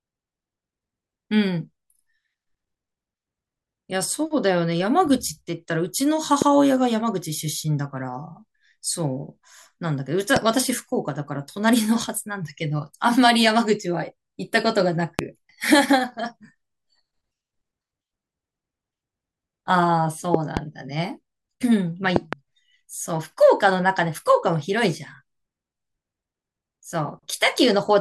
うん。いや、そうだよね。山口って言ったら、うちの母親が山口出身だから、そう。なんだけど、うちは私福岡だから隣のはずなんだけど、あんまり山口は行ったことがなく。ああ、そうなんだね。うん。まあ、いそう、福岡の中で、福岡も広いじゃん。そう。北九の方